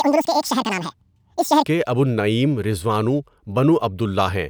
اندلس کے ایک شہر کا نام ہے۔ اس شہر کے أَبو النَّعيم رضوانُ بنُ عبد اللَّهِ ہیں